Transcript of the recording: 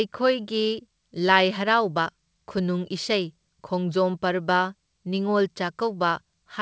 ꯑꯩꯈꯣꯏꯒꯤ ꯂꯥꯏ ꯍꯔꯥꯎꯕ, ꯈꯨꯅꯨꯡ ꯏꯁꯩ, ꯈꯣꯡꯖꯣꯝ ꯄꯔꯕ, ꯅꯤꯡꯉꯣꯜ ꯆꯥꯀꯧꯕ